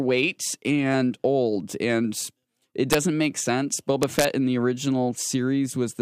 overweight and old, and it doesn't make sense. Boba Fett in the original series was